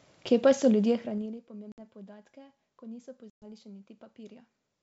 Kje pa so ljudje hranili pomembne podatke, ko niso poznali še niti papirja?